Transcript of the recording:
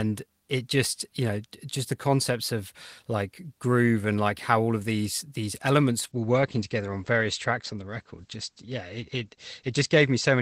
and it just you know just the concepts of like groove and like how all of these these elements were working together on various tracks on the record just yeah it it, it just gave me so